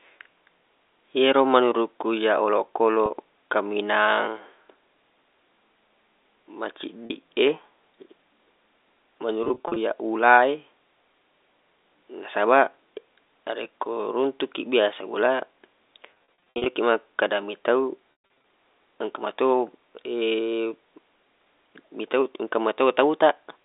Yero menurukku iyyaq olokoloq kaminang maciddiq e menurukku iyyaq ula e nasabaq narekko runtuq kiq biasa ula melo kiq makkeda mitau engka mato mitau engka mato tau taq